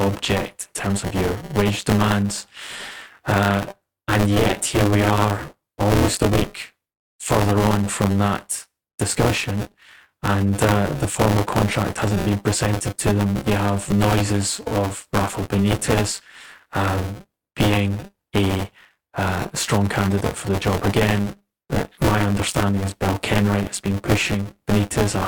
object in terms of your wage demands. Uh, and yet, here we are almost a week further on from that discussion, and uh, the formal contract hasn't been presented to them. You have noises of Rafael Benitez um, being a uh, strong candidate for the job again that my understanding is Bill Kenwright has been pushing Benitez